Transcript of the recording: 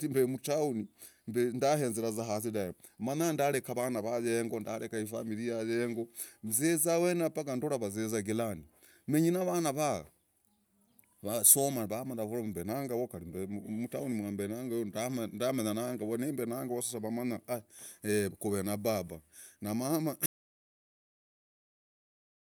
mbe mutown ndahenzeriza hasi dave. manya ndareka avana vaa yengo, ndareka ifamili yaa yenyo. Nziza wenira paka ndore vazizagila ndi. menyi navana vaa vasomi vamara. Kari mbe navo mutown ndamenya nangavo nimbe navo vamanya kove na baba na